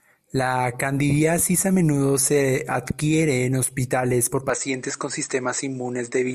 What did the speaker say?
La candidiasis a menudo se adquiere en hospitales por pacientes con sistemas inmunes